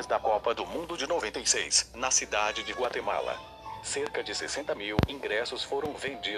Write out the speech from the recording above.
da Copa do Mundo de 96, na cidade de Guatemala. Cerca de 60 mil ingressos foram vendidos,